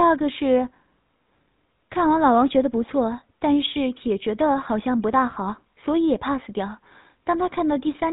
二个是，看完老王觉得不错，但是也觉得好像不大好，所以也 pass 掉。当他看到第三